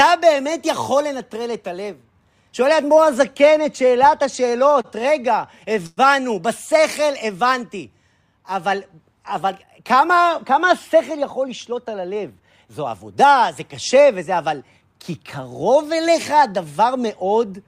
באמת יכול לנטרל את הלב. שואל האדמו"ר הזקן את שאלת השאלות, רגע, הבנו, בשכל הבנתי. אבל, אבל כמה, כמה השכל יכול לשלוט על הלב? זו עבודה, זה קשה וזה, אבל כי קרוב אליך הדבר מאוד...